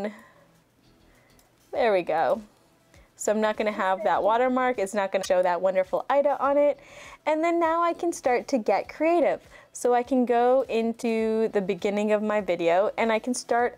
There we go. So I'm not gonna have that watermark, it's not gonna show that wonderful Ida on it. And then now I can start to get creative. So I can go into the beginning of my video and I can start